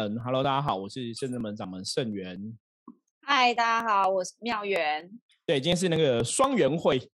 门。Hello，大家好，我是圣真门掌门圣元。嗨，大家好，我是妙元。对，今天是那个双元会